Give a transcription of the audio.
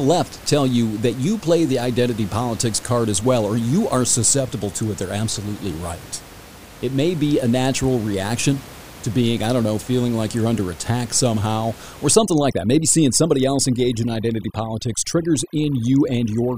left tell you that you play the identity politics card as well, or you are susceptible to it, they're absolutely right. It may be a natural reaction to being, I don't know, feeling like you're under attack somehow or something like that. Maybe seeing somebody else engage in identity politics triggers in you and your